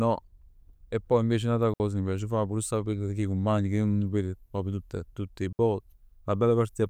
no e poj invece n'ata cosa che mi piace fa è 'a sta cu 'e cumpagn che ij nun veg tutt tutt 'e vote. 'Na bella partita a